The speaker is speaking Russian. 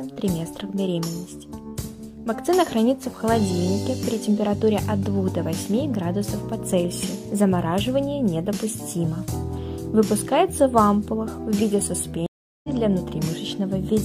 триместрах беременности. Вакцина хранится в холодильнике при температуре от 2 до 8 градусов по Цельсию. Замораживание недопустимо. Выпускается в ампулах в виде суспензии для внутримышечного